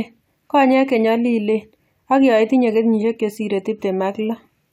konyek chenyolilen ak yoitinye kenyisiek chesire tiptem ak loo